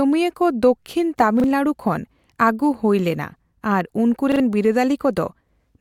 ᱠᱟᱹᱢᱤᱭᱟᱹ ᱠᱚ ᱫᱚᱠᱠᱷᱤᱱ ᱛᱟᱢᱤᱞᱱᱟᱰᱩ ᱠᱷᱚᱱ ᱟᱹᱜᱩ ᱦᱳᱭ ᱞᱮᱱᱟ ᱟᱨ ᱩᱱᱠᱩ ᱨᱮᱱ ᱵᱤᱨᱟᱹᱫᱟᱹᱞᱤ ᱠᱚᱫᱚ